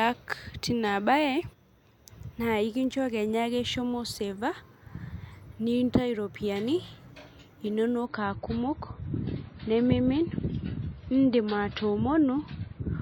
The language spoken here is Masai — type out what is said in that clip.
alak tina bae naa ekincho ake isaafa ,nintayu ropiyiani nonok aa kumok nindim atoomonu